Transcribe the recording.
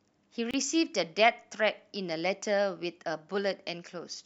he received a death threat in a letter with a bullet enclosed